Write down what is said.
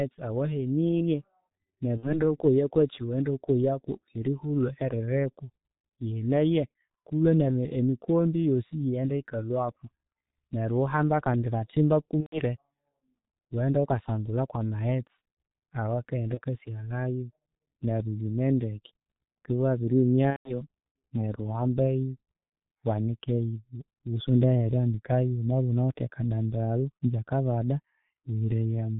owa henirye neryo ghughende ghukoya kwakyi, ghughende ghukoya kwerihulhu eriririko yihenaye kwilwe ne mikombi yosi yighende yikalhwako neryo ghuhambe akandi kachimba akumire, ghughende ghukasangulha kwa maghetse awakaghenda akasighalhayoneryo byume ndeke. Ghukibya wabiryumyayo, wanikeyo ghusondaye aheryanikayo wamabya ighunawithe akadndala kwisi akabada ghutheke yomo.